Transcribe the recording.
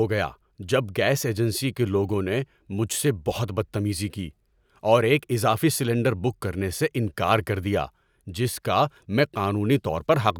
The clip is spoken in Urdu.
گیا جب گیس ایجنسی کے لوگوں نے مجھ سے بہت بدتمیزی کی اور ایک اضافی سلنڈر بک کرنے سے انکار کر دیا جس کا میں قانونی طور پر